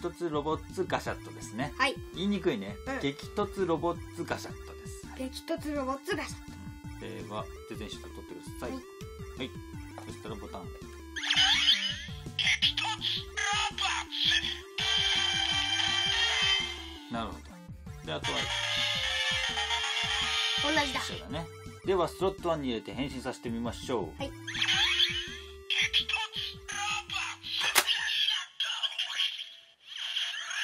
突ロボッツガシャットですね。はい。言いにくいね。うん、激突ロボッツガシャットです。激突ロボッツガシャット。では、手電子と取ってください。はい、はい、そしたらボタン。で、あとは、同じだ。そうだね。では、スロット1に入れて変身させてみましょう。はい。は